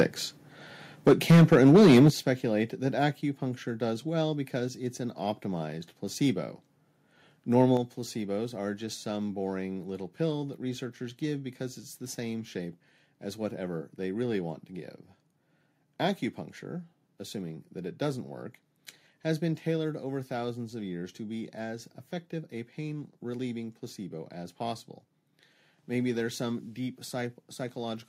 ethics. But Kamper and Williams speculate that acupuncture does well because it's an optimized placebo. Normal placebos are just some boring little pill that researchers give because it's the same shape as whatever they really want to give. Acupuncture, assuming that it doesn't work, has been tailored over thousands of years to be as effective a pain relieving placebo as possible. Maybe there's some deep psych- psychological